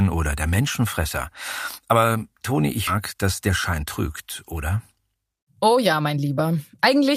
oder der Menschenfresser. Aber Toni, ich stark, dass der Schein trügt, oder? Oh ja, mein Lieber. Eigentlich